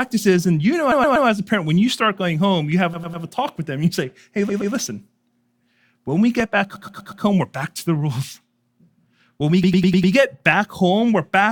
practices. And you know, as a parent, when you start going home, you have a talk with them. You say, hey, listen, when we get back home, we're back to the rules. When we get back home, we're back